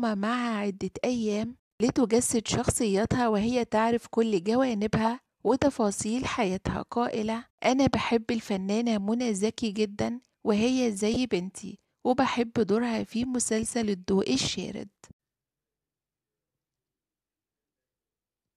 معها عدة أيام لتجسد شخصيتها وهي تعرف كل جوانبها وتفاصيل حياتها قائلة أنا بحب الفنانة منى زكي جدا وهي زي بنتي وبحب دورها في مسلسل الضوء الشارد